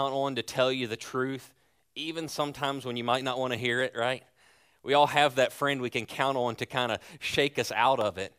on to tell you the truth, even sometimes when you might not want to hear it, right? We all have that friend we can count on to kind of shake us out of it.